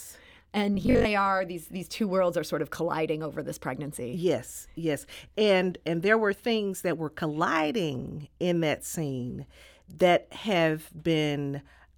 And here they are; these these two worlds are sort of colliding over this pregnancy. Yes, yes, and and there were things that were colliding in that scene that have been